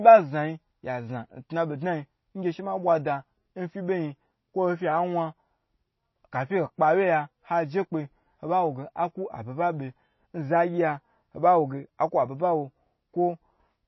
ba zna n tna bo dna yi ngye she ma bwa da yin sanu fi wan kafin ho kpe awye ya ha je kpe ho wo ge aku wo n zagyiya hoba woge aku ababa wo kwo